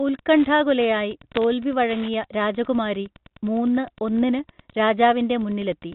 ഉത്ക്കണ്ഠാകുലയായി തോൽവി വഴങ്ങിയ രാജകുമാരി മൂന്ന് ഒന്നിന് രാജാവിന്റെ മുന്നിലെത്തി